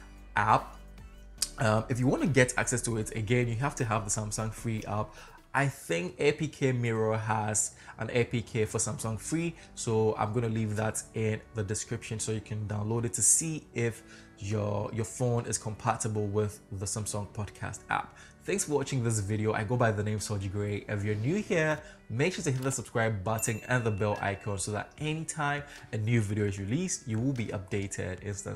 app um, if you want to get access to it, again, you have to have the Samsung Free app. I think APK Mirror has an APK for Samsung Free, so I'm going to leave that in the description so you can download it to see if your, your phone is compatible with the Samsung Podcast app. Thanks for watching this video. I go by the name Sorji Grey. If you're new here, make sure to hit the subscribe button and the bell icon so that anytime a new video is released, you will be updated